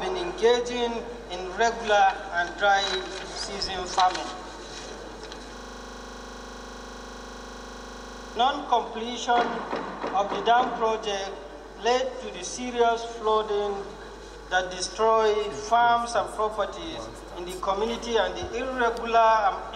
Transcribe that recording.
been engaging in regular and dry season farming. non-completion of the dam project led to the serious flooding that destroyed farms and properties in the community and the irregular